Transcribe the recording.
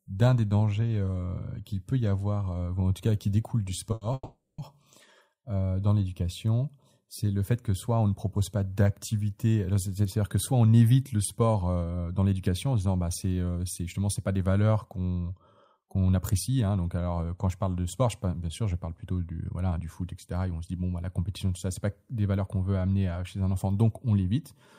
d'un des dangers euh, qu'il peut y avoir, en tout cas qui découle du sport dans l'éducation, c'est le fait que soit on ne propose pas d'activité, c'est-à-dire que soit on évite le sport dans l'éducation en disant bah c'est justement c'est pas des valeurs qu'on qu'on apprécie. Hein. Donc, alors, euh, quand je parle de sport, je bien sûr, je parle plutôt du, voilà, du foot, etc. on se dit, bon, bah, la compétition, tout ça, c'est pas des valeurs qu'on veut amener chez un enfant, donc on l'évite.